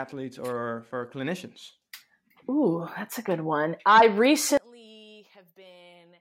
athletes or for clinicians? Ooh, that's a good one. I recently have been